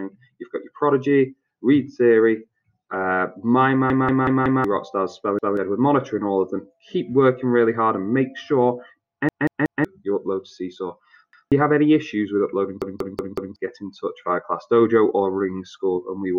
You've got your Prodigy, Read Theory, uh, My Maths, TT Rockstars, Spelling Shed. We're monitoring all of them. Keep working really hard and make sure any work you do, you upload to Seesaw. If you have any issues with uploading to Seesaw, please get in touch via Class Dojo or Ring School and we will